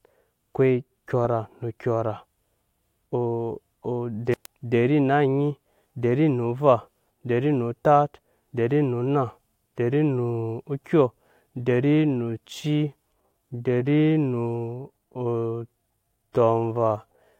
eko kyɔra no okyɔra, odɛri, odɛri no onyi odɛri no ova odɛri no otat odɛri no onna odɛri no okyɔ odɛri no oci odɛri no otɔnva